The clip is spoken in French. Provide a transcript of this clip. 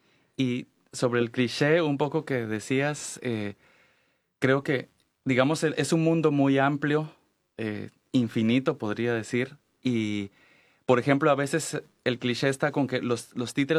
Y sobre el cliché un poco que decías, eh, creo que, digamos, e-, es un mundo muy amplio, eh, infinito, podría decir, y, por ejemplo, a veces el cliché está con que los, títeres